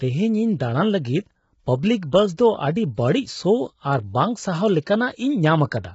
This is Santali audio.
ᱛᱤᱦᱤᱧ ᱤᱧ ᱫᱟᱲᱟᱱ ᱞᱟᱹᱜᱤᱫ ᱯᱟᱵᱽᱞᱤᱠ ᱵᱟᱥᱫᱚ ᱟᱹᱰᱤ ᱵᱟᱹᱲᱤᱡ ᱥᱚ ᱟᱨ ᱵᱟᱝ ᱥᱟᱦᱟᱣ ᱞᱮᱠᱟᱱᱟᱜ ᱤᱧ ᱧᱟᱢ ᱟᱠᱟᱫᱟ ᱾